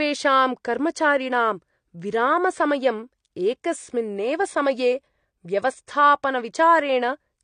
सर्वेषां कर्मचारिणां विरामसमयम् एकस्मिन्नेव समये व्यवस्थापनविचारेण